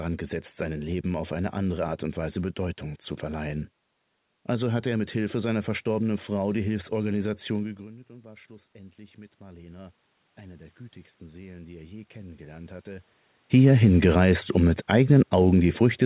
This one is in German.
daran gesetzt, seinem Leben auf eine andere Art und Weise Bedeutung zu verleihen. Also hatte er mit Hilfe seiner verstorbenen Frau die Hilfsorganisation gegründet und war schlussendlich mit Marlena, einer der gütigsten Seelen, die er je kennengelernt hatte, hier hingereist, um mit eigenen Augen die Früchte